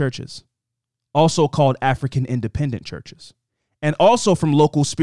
churches, also called African independent churches, and also from local